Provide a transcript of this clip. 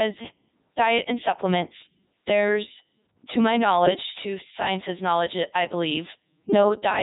diet and supplements, there's, to my knowledge, to science's knowledge, I believe, no diet